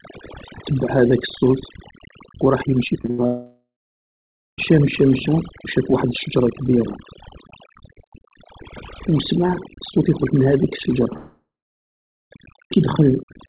تبع هذاك الصوت وراح يمشي في العدغابة، مشا مشا مشا وشاف واحد الشجرة كبيرة و سمع صوت يخرج من هاذيك الشجرة، كي دخل